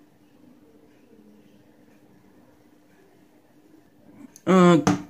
Mm.